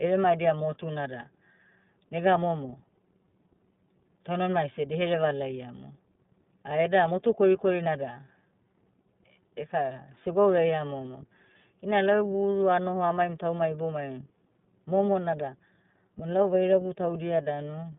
erema edia motu nada, nega momo, taunmanima ese dehereva laiamu. Ah eda motu korikorina da, ekara segwauraia momom. Ina lau egu uru anoho amaim taumai iboumai, momo nada, bon lau vairagu taudia danu,